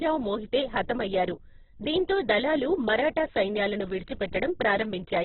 మోహితే హతమయ్యారు, దీంతో దళాలు మరాఠా సైన్యాలను విడిచిపెట్టడం ప్రారంభించాయి.